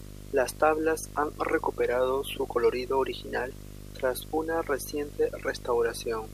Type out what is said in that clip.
Las tablas han recuperado su colorido original tras una reciente restauración.